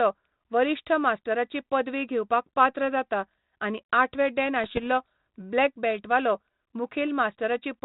वरिश्ठ मास्टराची पदवी घेवपाक पात्र जाता आनी आठवें डॅन आशिल्लो ब्लॅक बॅल्टवालो, मुखेल मास्टराची